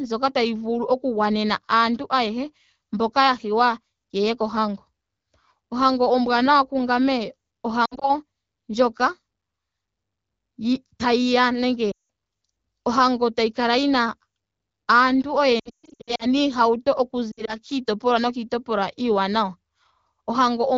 mbyoka tyi vulu oku gwanena aantu ayehe mboka ya hiywa yeye kohango. Ohango ombwaanawa kungame ohango ndjoka yi- tayiya nenge ohango tayi kala yina aantu oyendji. yeya niihauto okuzilila kiitopolwa nokiitopolwa iiwanawa. Ohango